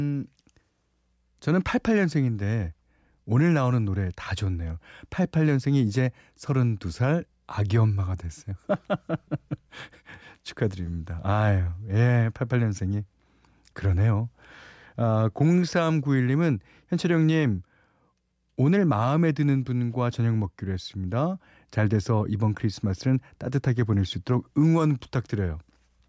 저는 88년생인데 오늘 나오는 노래 다 좋네요. 88년생이 이제 32살 아기 엄마가 됐어요. 축하드립니다. 아유, 예, 88년생이. 그러네요. 아, 0391님은 현철형님, 오늘 마음에 드는 분과 저녁 먹기로 했습니다. 잘 돼서 이번 크리스마스는 따뜻하게 보낼 수 있도록 응원 부탁드려요.